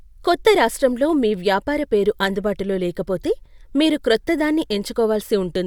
కొత్త రాష్ట్రంలో మీ వ్యాపార పేరు అందుబాటులో లేకపోతే, మీరు క్రొత్తదాన్ని ఎంచుకోవాల్సి ఉంటుంది.